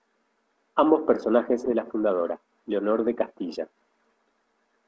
Ambos personajes de la fundadora, Leonor de Castilla.